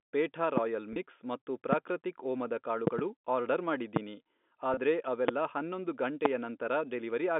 petha royal mix, ಮತ್ತು ಪ್ರಾಕೃತಿಕ್ ಓಮದ ಕಾಳುಗಳು, ಆರ್ಡರ್ ಮಾಡಿದೀನಿ, ಆದ್ರೆ ಅವೆಲ್ಲಾ ಹನ್ನೊಂದು ಘಂಟೆಯ ನಂತರ ಡೆಲಿವರಿ